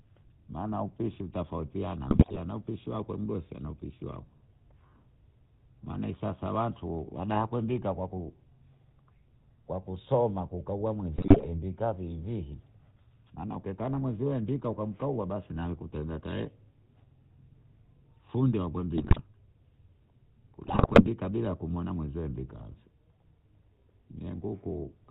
Maana upishi hutofautiana mjaa naupishiwako na mjosi anaupishiwako maana hii sasa watu watakakuimbika kwakusoma kukaua mwenzie maana ukikao na mwenzie ukamkaua basi wene kutakae fundi wa kuimbika ukitaka kuimbika bila kumuona mwenzio imbika age lie nguku